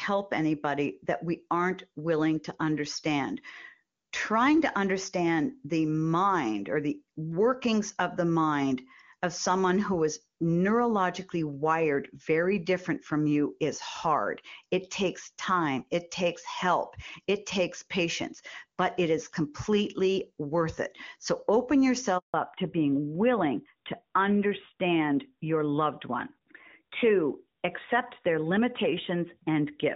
help anybody that we aren't willing to understand. Trying to understand the mind or the workings of the mind of someone who is neurologically wired very different from you is hard. It takes time, it takes help, it takes patience, but it is completely worth it. So open yourself up to being willing to understand your loved one. Two, accept their limitations and gifts.